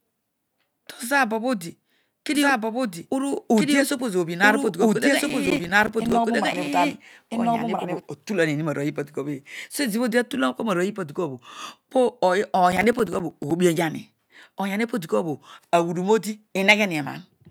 tozabobho di kedio odia supose obhin aar opobho kedio aghoor eh eh i mogho rouroaraari obho tami poyani opobho atulanini ezọbho odi atulan kua marooy ipadikua obho po oyaniopo dikuabhal oobhi oyani oyanobo dikua aghuduroodi inegheni eroan,